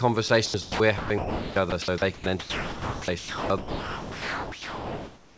conversations that we're having with each other, so they can enter into conversations with others and with themselves, and uh,